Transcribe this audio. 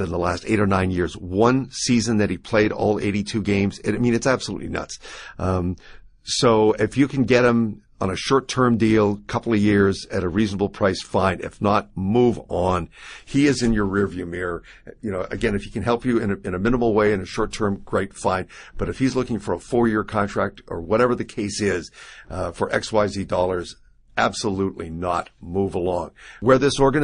in the last eight or nine years? One season that he played all 82 games. I mean, it's absolutely nuts. Um, so if you can get him on a short term deal, couple of years at a reasonable price, fine. If not, move on. He is in your rearview mirror. You know, again, if he can help you in a, in a minimal way in a short term, great, fine. But if he's looking for a four year contract or whatever the case is uh, for XYZ dollars, absolutely not move along. Where this